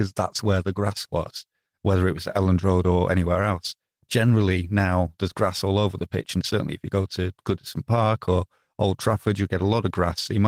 that's where the grass was, whether it was Elland Road or anywhere else. Generally now there's grass all over the pitch and certainly if you go to Goodison Park or Old Trafford, you get a lot of grass. So you might